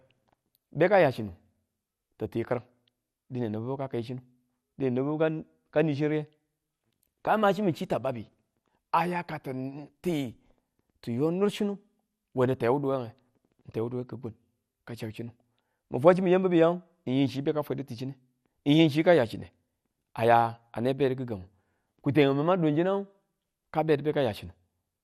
be ka yachini ti ti kir dine nibubu ka kai chin dine nibubu nichin ware ka machimu chi tababbi aya ka tin ti ti yoniir chinu we di tewuduweng n tewuduwe ka kunu kachaku chinu min fwachimin yam bibu yagu n yim chi beka fwedu ti chine n yim, chi ka ya chine a ya a ne bedu kigangu kutengu mang dun chinagu kabedu beka ya chinu